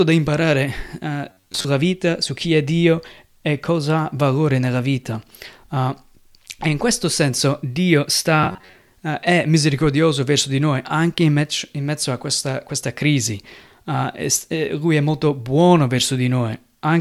da imparare uh, sulla vita, su chi è Dio e cosa ha valore nella vita. Uh, e in questo senso Dio sta, uh, è misericordioso verso di noi anche in, mezzo, in mezzo a questa, questa crisi. E, e lui è molto buono verso di noi anche